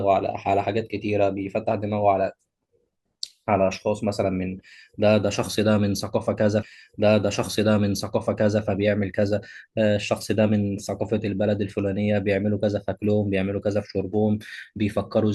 على على حاجات كتيره بيفتح دماغه على على أشخاص مثلا من ده ده شخص ده من ثقافة كذا فبيعمل كذا آه، الشخص ده من ثقافة البلد الفلانية بيعملوا كذا في أكلهم بيعملوا كذا في شربهم بيفكروا